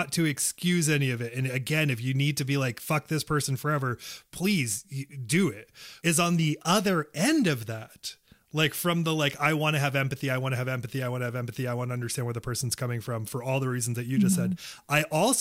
not to excuse any of it. And again, if you need to be like, fuck this person forever, please do it. Is on the other end of that like from the like i want to have empathy i want to have empathy i want to have empathy i want to understand where the person's coming from for all the reasons that you just mm-hmm. said i also